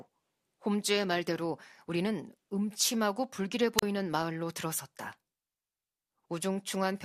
홈즈의 말대로 우리는 음침하고 불길해 보이는 마을로 들어섰다. 우중충한